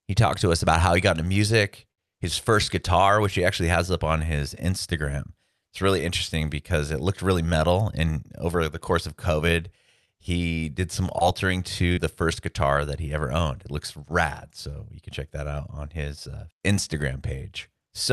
He talked to us about how he got into music, his first guitar, which he actually has up on his Instagram it's really interesting because it looked really metal. And over the course of COVID, he did some altering to the first guitar that he ever owned. It looks rad. So you can check that out on his uh, Instagram page. So